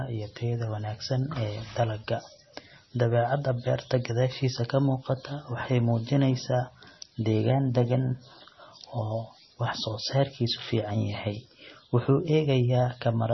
iyo tayada wanaagsan ee dalagga. Dabeecadda beerta gadaashiisa ka muuqata waxay muujinaysaa degaan daggan oo wax soo saarkiisu fiican yahay. Wuxuu eegayaa kamaradda